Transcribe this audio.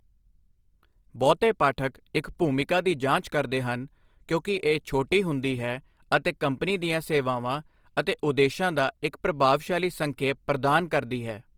ਬਹੁਤੇ ਪਾਠਕ ਇੱਕ ਭੂਮਿਕਾ ਦੀ ਜਾਂਚ ਕਰਦੇ ਹਨ ਕਿਉਂਕਿ ਇਹ ਛੋਟੀ ਹੁੰਦੀ ਹੈ ਅਤੇ ਕੰਪਨੀ ਦੀਆਂ ਸੇਵਾਵਾਂ ਅਤੇ ਉਦੇਸ਼ਾਂ ਦਾ ਇੱਕ ਪ੍ਰਭਾਵਸ਼ਾਲੀ ਸੰਖੇਪ ਪ੍ਰਦਾਨ ਕਰਦੀ ਹੈ।